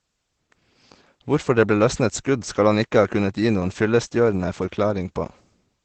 Hvorfor det ble løsnet skudd skal han ikke ha kunnet gi noen fyllestgjørende forklaring på.